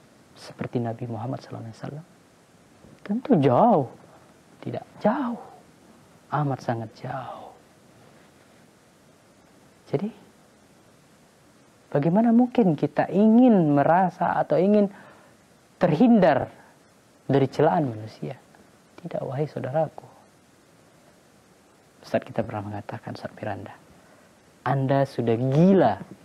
seperti Nabi Muhammad SAW? Tentu jauh. Tidak jauh. Amat sangat jauh. Jadi, bagaimana mungkin kita ingin merasa atau ingin terhindar dari celaan manusia? Tidak, wahai saudaraku. Ustaz kita pernah mengatakan, Ustaz Miranda, Anda sudah gila